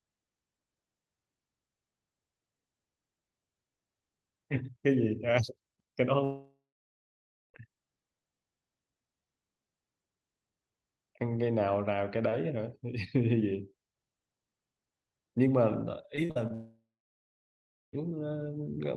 cái gì à, cái đó ăn cái nào rào cái đấy hả Như vậy. nhưng mà ý là kiểu ờ, ờ,